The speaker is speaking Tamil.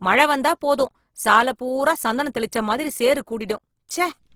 மழ வந்தா போதும் சாலப் பூரா சந்தனம் தெளிச்சா மாதிரி சேறு கூடிடும், ச்சே.